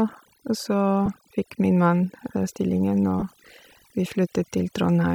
Og så fikk min mann stillingen, og vi flyttet til Trondheim.